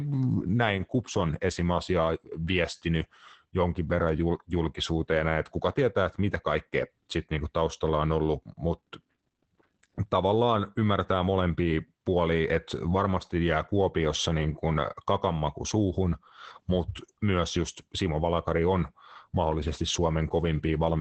näin Kupson esimasia viestinyt jonkin verran jul- julkisuuteen, että kuka tietää, että mitä kaikkea sit niinku taustalla on ollut, mutta tavallaan ymmärtää molempia puoli, että varmasti jää Kuopiossa niin kuin kakanmaku suuhun, mutta myös just Simo Valakari on mahdollisesti Suomen kovimpia